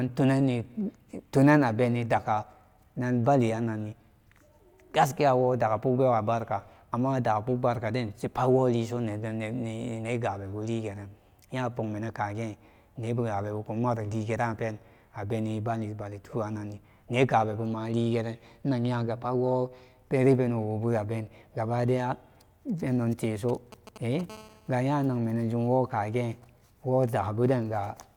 tunanni tuna beni daka ran bali yanni gaskiyawo daka póógan beka amma idaka pat bar kaden woliso hedon negabebu ligeran nya poogmenen kege nebu abonga kumaligera pen abeni bali bali two ananni nekabebo maligeren inag yagapa wobe reveno wobu aben gaba daya pendon teso gaya nagmenen jumwo kage wo daka nebodenga.